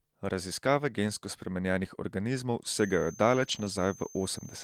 Raziskave gensko spremenjenih organizmov segajo daleč nazaj v osemdeseta.